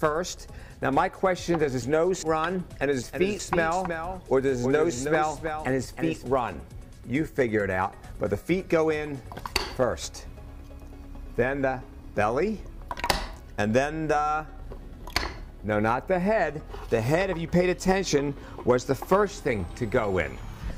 first. Now my question, does his nose run and does his feet smell? Or does his nose smell and his feet run? You figure it out. But the feet go in first. Then the belly, and then the, no, not the head. The head, if you paid attention, was the first thing to go in.